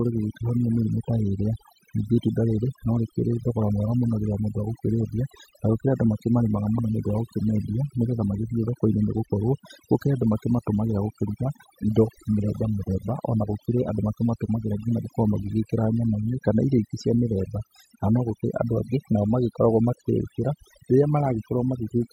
rĩgĩteithia mĩrimũ ta ĩrĩa. Ningĩ itunda rĩrĩ no rĩkĩrĩ thogora mwega mũno rĩrĩa mũndũ egũkĩrĩendia na gũkĩrĩ andũ makĩmarĩmaga mũno nĩ ũndũ wa gũkĩmendia, nĩgetha magĩthiĩ thoko-inĩ nĩ gũkorwo gũkĩrĩ andũ makĩmatũmagĩra gũkĩruga indo mũthemba mũthemba. Ona gũkĩrĩ andũ makĩmatũmagĩra nginya gũkorwo magĩgĩkĩra nyama-inĩ kana irio ingĩ cia mũthemba. Na no gũkĩrĩ andũ angĩ nao magĩkoragwo makĩrĩkĩra rĩrĩa maragĩkorwo magĩgĩkenia